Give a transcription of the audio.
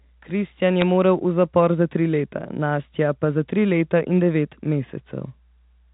Kristjan je moral v zapor za tri leta, Nastja pa za tri leta in devet mesecev.